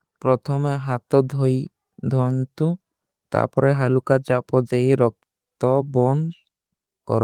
ପ୍ରଥମେ ହାଥୋ। ଧୋଈ ଧୋନତୁ ତାପରେ ହାଲୁକା ଜାପୋ ଜେଏ ରଖ୍ତୋ ବନ